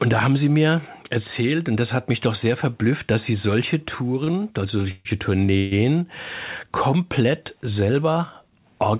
Und da haben sie mir erzählt, und das hat mich doch sehr verblüfft, dass sie solche Touren, also solche Tourneen, komplett selber